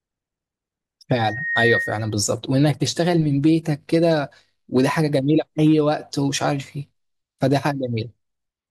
فعلا ايوه فعلا بالظبط وانك تشتغل من بيتك كده وده حاجه جميله في اي وقت ومش عارف ايه فده حاجه جميله